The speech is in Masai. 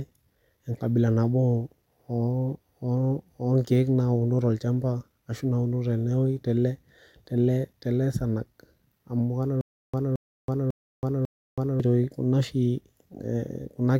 enkabila nabo oonkiek nauno tolchamba, ashu nauno tenewoji tele sanag, amu kadoolta oshi, kuna